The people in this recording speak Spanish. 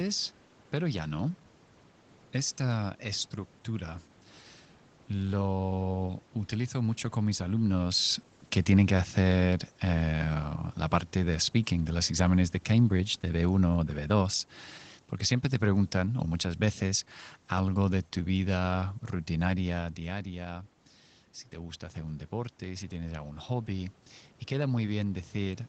pero ya no. Esta estructura lo utilizo mucho con mis alumnos que tienen que hacer eh, la parte de speaking de los exámenes de Cambridge, de B1 o de B2, porque siempre te preguntan, o muchas veces, algo de tu vida rutinaria, diaria, si te gusta hacer un deporte, si tienes algún hobby. Y queda muy bien decir,